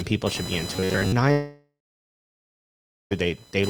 people should be into it. They're a nine They they